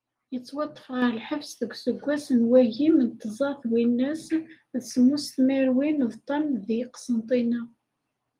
Yettwaṭṭef ɣer lḥebs deg useggas n wagim d tẓa twinas d semmus tmerwin d ṭam di Qsentina.